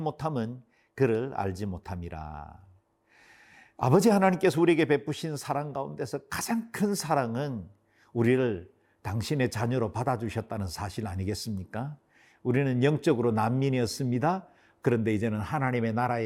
못함은 그를 알지 못함이라. 아버지 하나님께서 우리에게 베푸신 사랑 가운데서 가장 큰 사랑은 우리를 당신의 자녀로 받아주셨다는 사실 아니겠습니까? 우리는 영적으로 난민이었습니다. 그런데 이제는 하나님의 나라의